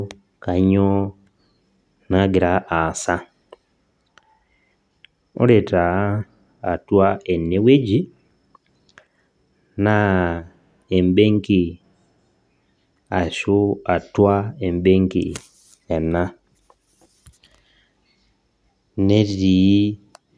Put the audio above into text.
kainyio nagira aasa .Ore taa enewueji naa embenki ashu atua embenki ena , netii